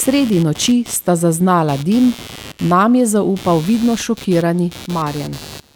Sredi noči sta zaznala dim, nam je zaupal vidno šokirani Marjan.